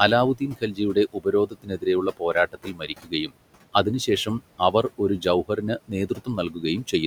അലാവുദ്ദീൻ ഖൽജിയുടെ ഉപരോധത്തിനെതിരെയുള്ള പോരാട്ടത്തിൽ മരിക്കുകയും, അതിനുശേഷം അവർ ഒരു ജൗഹറിന് നേതൃത്വം നൽകുകയും ചെയ്യുന്നു.